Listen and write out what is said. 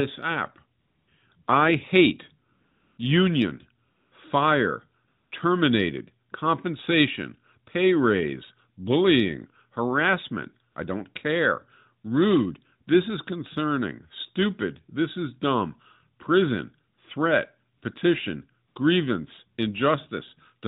this app. I hate, union, fire, terminated, compensation, pay raise, bullying, harassment, I don't care, rude, this is concerning, stupid, this is dumb, prison, threat, petition, grievance, injustice,